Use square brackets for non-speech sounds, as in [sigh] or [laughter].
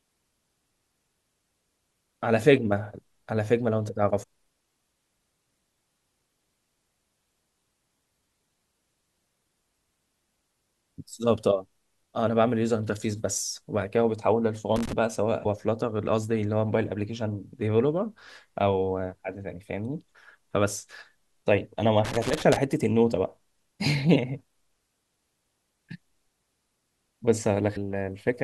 على فيجما على فيجما لو انت تعرف بالظبط اه آه، انا بعمل يوزر انترفيس بس وبعد كده هو بيتحول للفرونت بقى سواء هو فلاتر قصدي اللي هو موبايل ابلكيشن ديفلوبر او آه، حد تاني فاهمني فبس طيب انا ما حكيتلكش على حته النوتة بقى [laughs] بس هقول لك ال- الفكره